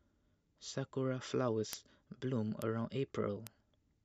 sakura flowers bloom around April